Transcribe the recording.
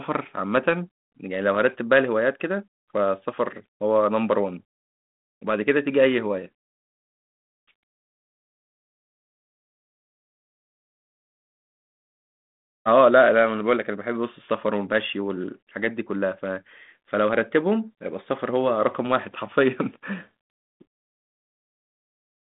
السفر عامه يعني لو هرتب بقى الهوايات كده فالسفر هو نمبر 1 وبعد كده تيجي اي هوايه اه لا لا انا بقول لك انا بحب بص السفر والمشي والحاجات دي كلها ف... فلو هرتبهم يبقى السفر هو رقم واحد حرفيا